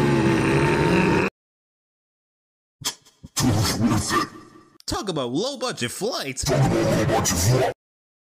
Talk about low budget flights. Talk about low budget flights.